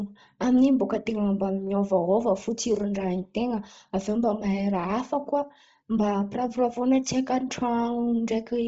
Amin’in̈y bôka an-ten̈a mba miôvaôva fo tsiron-draha ain-ten̈a. Aviô mba mahay raha hafa koa, mba ampiravoravoan̈a tsaiky an-tran̈o, ndraiky